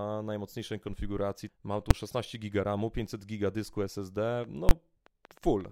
na najmocniejszej konfiguracji. Mam tu 16 GB RAMu, 500 GB dysku SSD, no full,